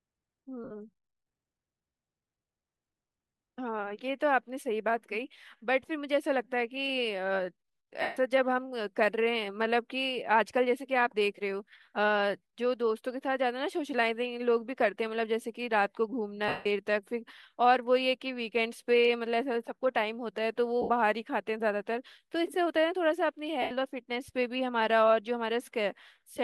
हम्म हाँ ये तो आपने सही बात कही बट फिर मुझे ऐसा लगता है कि अ, ऐसा जब हम कर रहे हैं मतलब कि आजकल जैसे कि आप देख रहे हो अ, जो दोस्तों के साथ जाना ना सोशलाइजिंग लोग भी करते हैं मतलब जैसे कि रात को घूमना देर तक फिर और वो ये कि वीकेंड्स पे मतलब ऐसा सबको टाइम होता है तो वो बाहर ही खाते हैं ज्यादातर तो इससे होता है ना थोड़ा सा अपनी हेल्थ और फिटनेस पे भी हमारा और जो हमारा